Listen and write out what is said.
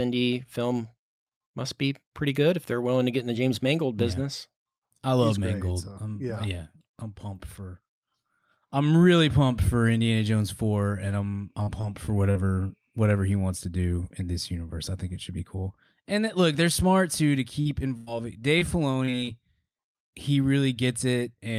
indie film must be pretty good if they're willing to get in the James Mangold business. Yeah. I love He's Mangold. Great, so, I'm, yeah, yeah, I'm pumped for. I'm really pumped for Indiana Jones four, and I'm I'm pumped for whatever whatever he wants to do in this universe. I think it should be cool. And that, look, they're smart too to keep involving Dave Filoni. He really gets it, and